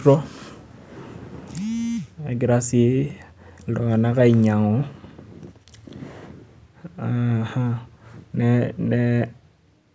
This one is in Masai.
negira si iltung'anak ainyang'u.